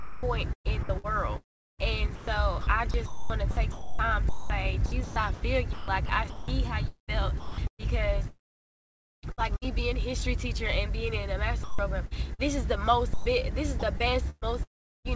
point in the world and so I just want to take some time to say, Jesus, I feel you. Like, I see how you felt because like me being a history teacher and being in a master's program this is the most bit this is the best most you